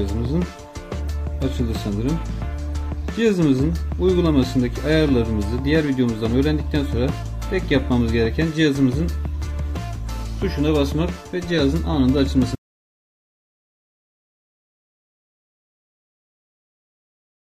cihazımızın. Açıldı sanırım. Cihazımızın uygulamasındaki ayarlarımızı diğer videomuzdan öğrendikten sonra tek yapmamız gereken cihazımızın tuşuna basmak ve cihazın anında açılmasını